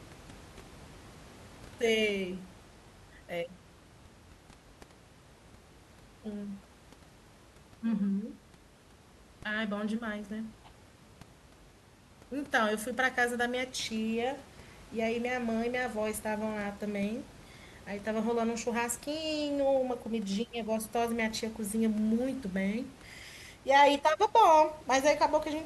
Sei. É. Hum. Uhum. Ai, bom demais, né? Então, eu fui para casa da minha tia, e aí minha mãe e minha avó estavam lá também. Aí tava rolando um churrasquinho, uma comidinha gostosa, minha tia cozinha muito bem. E aí tava bom, mas aí acabou que a gente